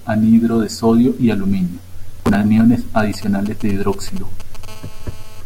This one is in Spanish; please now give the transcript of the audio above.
anhidro de sodio y aluminio, con aniones adicionales de hidroxilo.